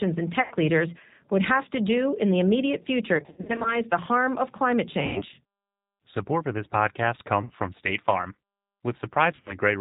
and tech leaders would have to do in the immediate future to minimize the harm of climate change. Support for this podcast comes from State Farm. With surprisingly great